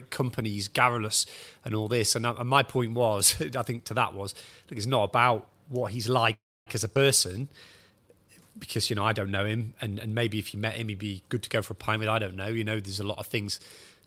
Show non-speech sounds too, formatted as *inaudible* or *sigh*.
company. He's garrulous and all this. And, and my point was, *laughs* I think to that was, look, it's not about what he's like as a person because you know I don't know him, and and maybe if you met him, he'd be good to go for a pint with. I don't know. You know, there's a lot of things